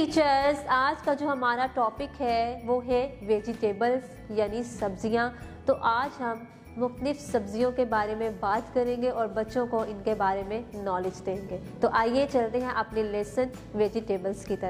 teachers आज का जो हमारा टॉपिक है वो है वेजिटेबल्स यानी सब्जियाँ तो आज हम मुख्तफ सब्जियों के बारे में बात करेंगे और बच्चों को इनके बारे में नॉलेज देंगे तो आइए चलते हैं अपने लेसन वेजिटेबल्स की